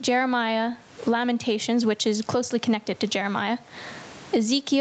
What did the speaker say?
Jeremiah, Lamentations, which is closely connected to Jeremiah, Ezekiel,